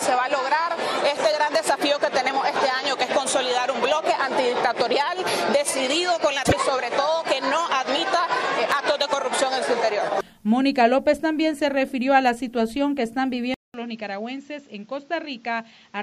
se va a lograr este gran desafío que tenemos este año, que es consolidar un bloque antidictatorial decidido con la y sobre todo que no admita actos de corrupción Mónica López también se refirió a la situación que están viviendo los nicaragüenses en Costa Rica a